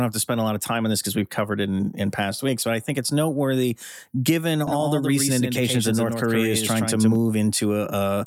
don't have to spend a lot of time on this because we've covered it in, in past weeks. But I think it's noteworthy given all the recent indications that North Korea is trying to move into a, a